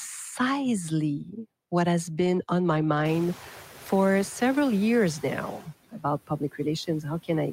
precisely what has been on my mind for several years now about public relations. How can I,